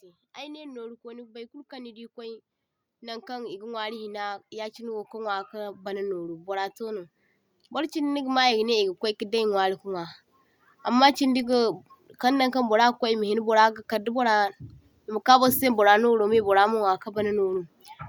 aynai noru konu burkulu kaŋ nidi kwai nankaŋ e ga nwari hina yachinai wo’ka nwa ka bana noru burra tono, burchindi nigama e ganai e ga kwaika dai nwari ka nwa amma chindi ga kalnan kaŋ burra ga kwai e mahina burra ga kadday burra e gaka bursai ema burra noro wi burra ma nwa ka bana noru